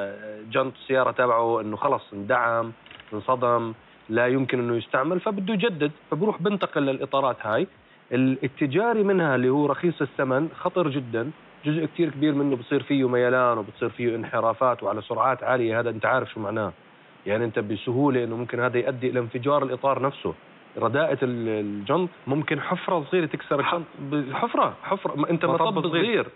آه، جنط السياره تبعه انه خلص اندعم انصدم لا يمكن انه يستعمل فبده يجدد فبروح بنتقل للاطارات هاي التجاري منها اللي هو رخيص الثمن خطر جدا جزء كتير كبير منه بصير فيه ميلان وبتصير فيه انحرافات وعلى سرعات عاليه هذا انت عارف شو معناه يعني انت بسهوله انه ممكن هذا يؤدي الى انفجار الاطار نفسه رداءة الجنط ممكن حفرة صغيرة تكسر الجنط حفرة حفرة ما انت مطب, مطب صغير. صغير